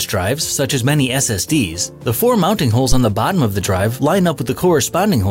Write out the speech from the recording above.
drives, such as many SSDs, the four mounting holes on the bottom of the drive line up with the corresponding